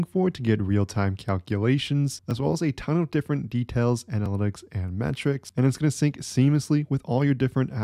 for to get real time calculations, as well as a ton of different details, analytics, and metrics. And it's going to sync seamlessly with all your different ad